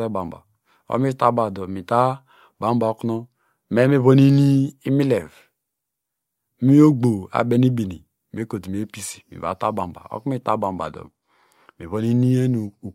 metabebanba okunu itabomubado mitabamsa okunu memivonumlev miogbo abene ibeni mekotumu episi mivatamubanuba okunu mitansabado mivon inienu